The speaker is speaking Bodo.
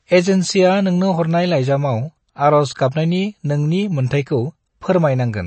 एजेन्सिया नोंनो हरनाय लाइजामाव आरज गाबनायनि नोंनि मोनथायखौ परमाय नांगोन।